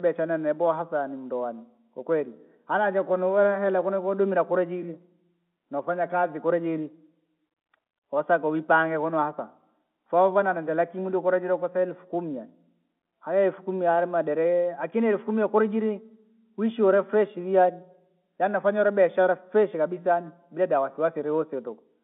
biashara yenee yaboha hasa yaani munduu waane. Kwakweli, hana ja kuno wuna hela kunu kudumila kulijiri, nofanya kazi kura jiri, wosaka uipange kuno hasa, vouvana nenda lakini mudu kulajira kosa elfu kumi yaani. haya elfu kumi yalimadele lakini elfu kumi yokula jiri, wishi ula vii yaani, yaani nafanyara biashara kabisa yaani, bila ja wasiwasi uriwusi tuku.